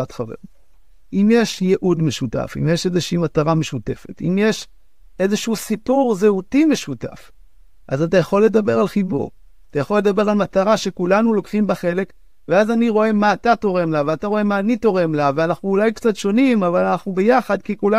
חבר. אם יש ייעוד משותף, אם יש איזושהי מטרה משותפת, אם יש איזשהו סיפור זהותי משותף, אז אתה יכול לדבר על חיבור. אתה יכול לדבר על מטרה שכולנו לוקחים בה חלק, ואז אני רואה מה אתה תורם לה, ואתה רואה מה אני תורם לה, ואנחנו אולי קצת שונים, אבל אנחנו ביחד, כי כולנו